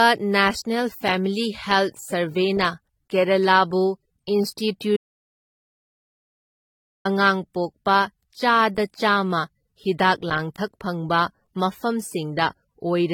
national family health ꯁꯔꯚꯦꯅ ꯀꯦꯔꯥꯂꯥꯕꯨ institutional ꯑꯉꯥꯡ ꯄꯣꯛꯄ ꯆꯥꯗ ꯆꯥꯝꯃ ꯍꯤꯗꯥꯛ ꯂꯥꯡꯊꯛ ꯐꯪꯕ ꯃꯐꯝꯁꯤꯡꯗ